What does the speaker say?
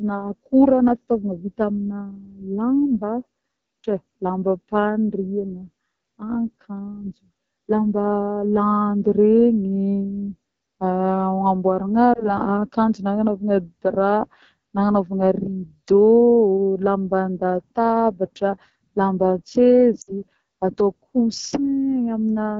Karazagna akora na fitôvagna vita amina lamba ôhatra e lamba-pandriagna, akanjo, lamba landy regny, agnamboarana la-akanjo na agnanôvana drap, na agnanôvana rideau, lamban-databatra, lamban-tsezy, atao coussin amina